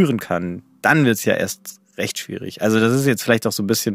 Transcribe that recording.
kann, dann wird es ja erst recht schwierig. Also das ist jetzt vielleicht auch so ein bisschen,